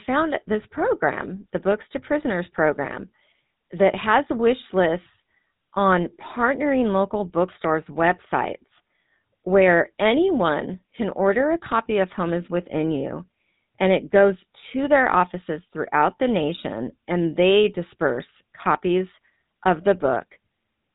found this program, the Books to Prisoners program, that has wish lists on partnering local bookstores' websites where anyone can order a copy of Home is Within You and it goes to their offices throughout the nation and they disperse copies of the book